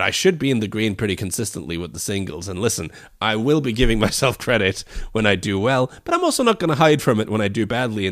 I should be in the green pretty consistently with the singles. And listen, I will be giving myself credit when I do well, but I'm also not going to hide from it when I do badly. And